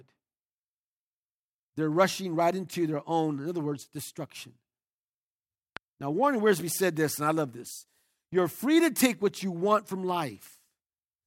They're rushing right into their own, in other words, destruction. Now, Warren Wiersbe said this, and I love this. You're free to take what you want from life,